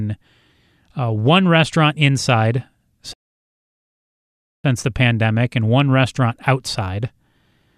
uh, one restaurant inside since the pandemic and one restaurant outside.